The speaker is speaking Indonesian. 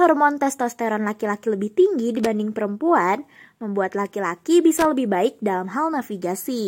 hormon testosteron laki-laki lebih tinggi dibanding perempuan, membuat laki-laki bisa lebih baik dalam hal navigasi.